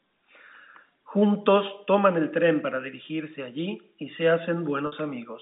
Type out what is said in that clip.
Juntos toman el tren para dirigirse allí y se hacen buenos amigos.